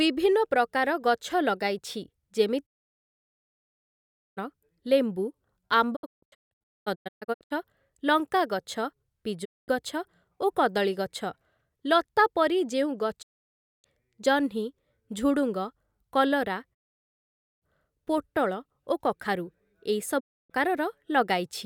ବିଭିନ୍ନ ପ୍ରକାର ଗଛ ଲଗାଇଛି ଯେମିତି ଲେମ୍ବୁ, ଆମ୍ବ ଗଛ, ସଜନା ଗଛ, ଲଙ୍କା ଗଛ, ପିଜୁଳି ଗଛ ଓ କଦଳୀ ଗଛ । ଲତା ପରି ଯେଉଁ ଗଛ ଜହ୍ନି, ଝୁଡ଼ୁଙ୍ଗ, କଲରା, ପୋଟଳ ଓ କଖାରୁ ଏଇ ସବୁ ପ୍ରକାରର ଲଗାଇଛି ।